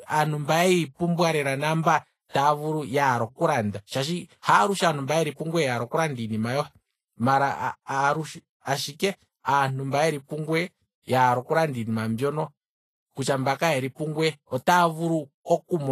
aantu mba yeli pumbwa lela hayo taa landa shaashi haalushe aantu mba yeli pungweye taya vulu okulanda iinima yohe, maala ashike, alushe aantumba yeli pungweye yaala oku landa iinima mbyono kutya mba kayeli pungweye, otaa vulu okumona